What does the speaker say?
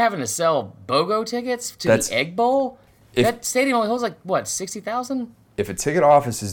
having to sell BOGO tickets to That's, the Egg Bowl, if, that stadium only holds like what sixty thousand. If a ticket office is